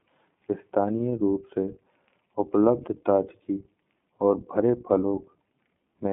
है। स्थानीय रूप से उपलब्ध ताजे और भरे फलों